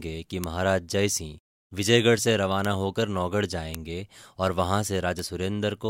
कि महाराज जय सिंह विजयगढ़ से रवाना होकर नौगढ़ जाएंगे और वहां से राजा सुरेंद्र को